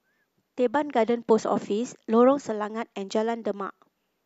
Teban Garden Post Office Lorong Selangat and Jalan Demak